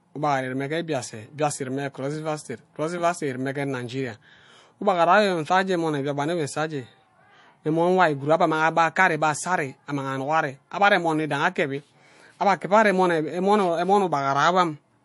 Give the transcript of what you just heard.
ubaghara ireme ke biase biase ireme ke Cross River State Cross River State irem ke Nigeria ubaghara enwe nse nje emon nne mbiakpan enwe nsa nje mme emon nwo bhe aka ka ari mme asasa ari akeb ari ari emon nwi idanyi igam abhe ako ari emon ubaghara wo